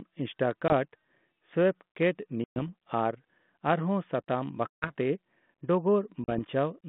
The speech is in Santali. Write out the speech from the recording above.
ᱤᱱᱥᱴᱟᱠᱠᱟᱴ ᱥᱮᱭᱯᱠᱮᱴ ᱱᱤᱭᱚᱢ ᱟᱨ ᱟᱨᱦᱚᱸ ᱥᱟᱛᱟᱢ ᱵᱟᱠᱷᱟᱨᱟᱛᱮ ᱰᱚᱜᱚᱨ ᱵᱟᱪᱱᱟᱣ